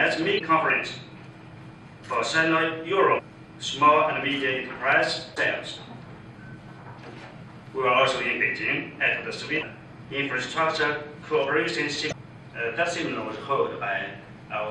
matchmaking conference for Central Europe Small and Medium Enterprise Brussels. We were also in Beijing at the Sweden Infrastructure Cooperation Signals. Uh, that seminar was held by